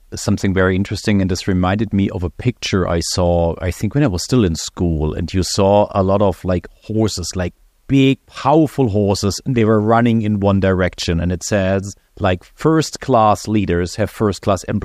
something very interesting, and this reminded me of a picture I saw, I think, when I was still in school. And you saw a lot of like horses, like big, powerful horses, and they were running in one direction. And it says, like, first class leaders have first class